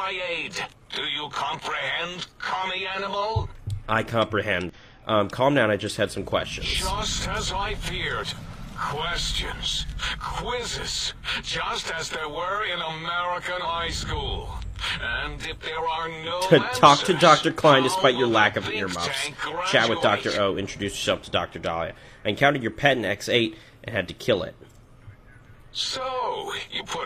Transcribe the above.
Do you comprehend, commie animal? I comprehend. Um, calm down, I just had some questions. Just as I feared. Questions, quizzes, just as there were in American high school. And if there are no to Talk to Dr. Klein despite your lack of earmuffs. Chat with Dr. O. Introduce yourself to Dr. Dala. I encountered your pet in X8 and had to kill it. So, you put